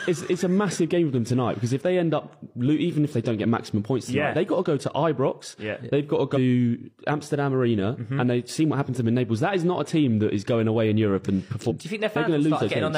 it's, it's a massive game for them tonight because if they end up, even if they don't get maximum points tonight, yeah. they've got to go to Ibrox. Yeah. They've got to to Amsterdam Arena mm-hmm. and they've seen what happened to them in Naples. That is not a team that is going away in Europe and performing. Do you think their fans are getting games. on their